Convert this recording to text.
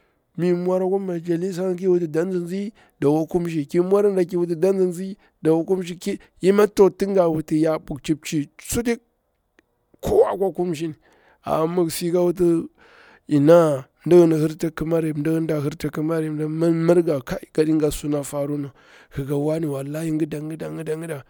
Mi i mwar akwa mgalisa ki wuti da nzinzi da kwa kumshi, ki murara da ki wuti nda nzin zi dakwa kumshi, imi to ye bukchi mdi sutik akwa kumshin kowa akwa kumshin ni. Amma mi gi, si ko wuti ina mdi gim hir ti kimari, mdi gini hir ti kimari, mitimira nga kai goɗi gatti shna farum, ngi nga wane wallahi kida kida